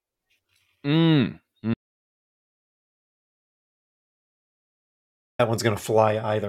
Mm, mm, that one's going to fly either.